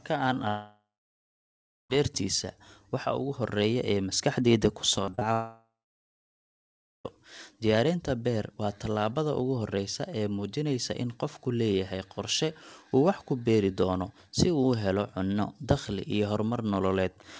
Marka aan beertiisa, waxa ugu horreeya ee maskaxdayda ku soo dhaca Diyaarinta beer waa tallaabada ugu horreysa ee muujinaysa in qofku leeyahay qorshe uu wax ku beeri doono, si uu u helo cunno, dakhli, iyo horumar nololeed.